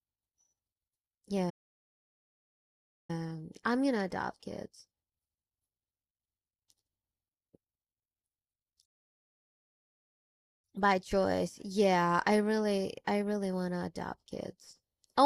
Yeah, I'm gonna adopt kids. By choice. Yeah, I really I really want to adopt kids.